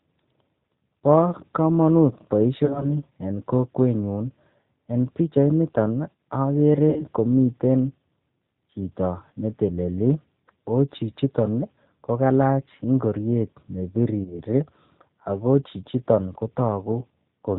Bo kamanut boisioni en kokwenyun. En pichainiton agere komiten chito neteleli ochichiton ko kalach ngoriet nebirir ago chichiton ko tagu